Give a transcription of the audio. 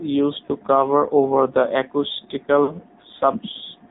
used to cover over the acoustical substrate.